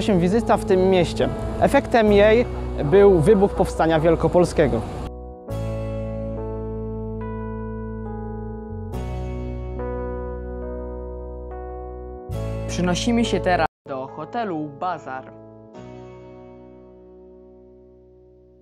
się wizyta w tym mieście. Efektem jej był wybuch Powstania Wielkopolskiego. Przenosimy się teraz do hotelu Bazar.